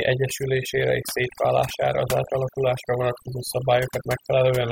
egyesülésére és szétválására az átalakulásra vonatkozó szabályokat megfelelően